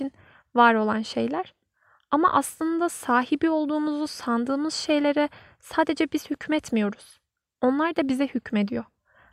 var olan şeyler. Ama aslında sahibi olduğumuzu sandığımız şeylere sadece biz hükmetmiyoruz. Onlar da bize hükmediyor.